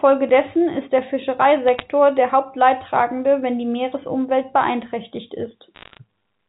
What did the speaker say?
Infolgedessen ist der Fischereisektor der Hauptleidtragende, wenn die Meeresumwelt beeinträchtigt ist.